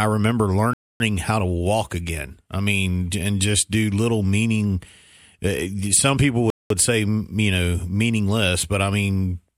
remember learning how to walk again. I mean, and just do little meaning. Uh, some people would say, you know, meaningless, but I mean,